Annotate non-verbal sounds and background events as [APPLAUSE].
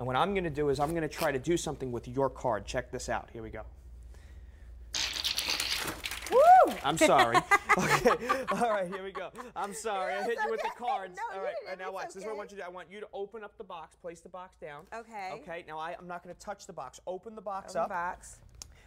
And what I'm going to do is I'm going to try to do something with your card. Check this out. Here we go. Oh. I'm sorry. [LAUGHS] okay. All right, here we go. I'm sorry. I hit you with the cards. No, All right, And now watch. Okay. This is what I want you to do. I want you to open up the box, place the box down. Okay. Okay, now I, am not going to touch the box. Open the box open up. box.